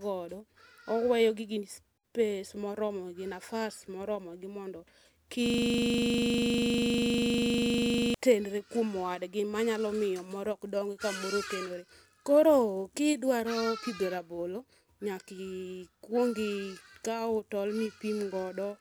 godo owe space moromo gi nasaf moromo gi mondo kik tenre kuom wadgi manyalo miyo moro ok dongi ka moro otenore .Koro kidwaro pidho rabolo nyaki kuongi kaw tol mipim godo